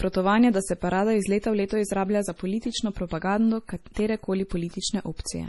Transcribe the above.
nasprotovanje, da se parada iz leta v leto izrablja za politično propagando katere koli politične opcije.